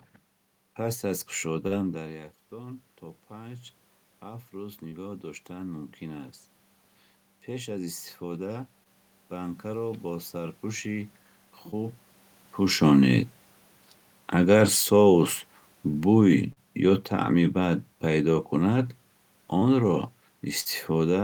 пас аз кушодан дар яхдон то панҷ ҳафт рӯз нигоҳ доштан мумкин аст. Пеш аз истифода, банкаро бо сарпӯши хуб пӯшонед. Агар соус бӯй ё таъми бад пайдо кунад, онро истифода